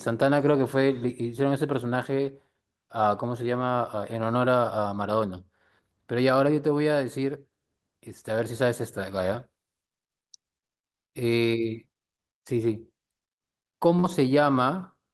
Santana creo que fue, le hicieron ese personaje, a, ¿cómo se llama? a- en honor a, a Maradona. Pero ya, ahora yo te voy a decir, este, a ver si sabes esta de acá, ¿ya? Eh, sí, sí. ¿Cómo se llama